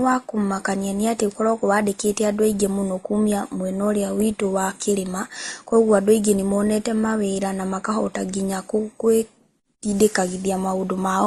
wa kũmakania nĩ atĩ ũkoragwo wandĩkĩte andũ aingĩ mũno kuumia mwena ũrĩa witũ wa kĩrĩma, kũguo andũ aingĩ nĩ monete mawĩra na makahota nginya kwĩtindĩkithagia maũndũ mao